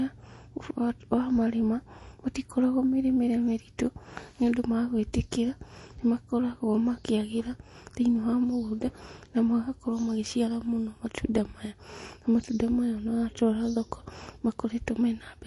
wa wa marĩma, matikoragwo mĩrĩmĩre mĩritũ, nĩũndũ magwĩtĩkĩra, nĩmakoragwo makĩagĩra thĩinĩ wa mũgũnda, na magakorwo magĩciara mũno matunda maya. Na matunda maya onawatwara thoko, nĩmakoretwo mena